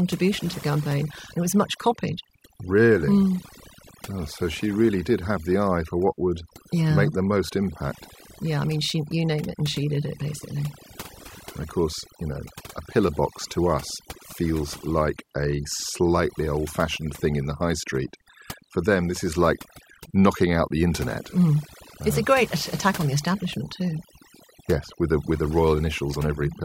contribution to the campaign, and it was much copied. Really? Mm. Oh, so she really did have the eye for what would yeah. make the most impact. Yeah, I mean, she you name it and she did it basically. And of course, you know, a pillar box to us feels like a slightly old-fashioned thing in the high street. For them, this is like knocking out the internet. Mm. Uh, it's a uh, great attack on the establishment too. Yes, with a with the royal initials on every pillar